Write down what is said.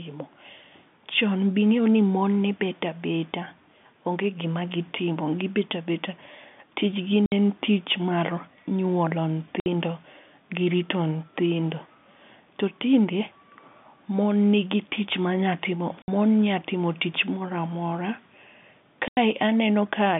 timo, chon ing'eyo ni mon ne bet a beda onge gi ma gi timo gi bet abeda, tij gi en nyuolo nyithindo gi rito nyithindo. To tinde mon ni gi tich ma nya timo mon nya timo tich moro amora. kae aneno ka